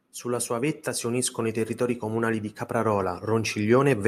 Sulla sua vetta si uniscono i territori comunali di Caprarola, Ronciglione e Vetralla.